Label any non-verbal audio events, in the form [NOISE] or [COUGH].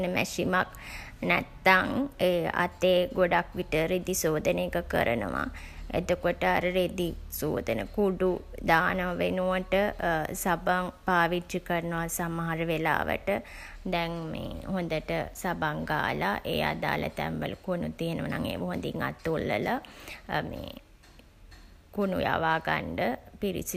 මැෂිමක් නැත්තන් ඒ අතේ ගොඩක් විට රෙදි සෝදන එක කරනවා. එතකොට අර රෙදි සෝදන කුඩු දානවා වෙනුවට [HESITATION] සබන් පාවිච්චි කරනවා සමහර වෙලාවට. දැන් මේ හොඳට සබන් ගාලා ඒ අදාළ තැන් වල කුණු තියෙනවා නම් ඒවා හොඳින් අතුල්ලලා මේ කුණු යවාගන්ඩ පිරිසිදු